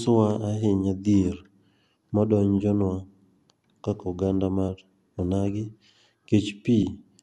nyisowa ahinya dhier ma donjonwa kaka oganda mar onagi nikech pii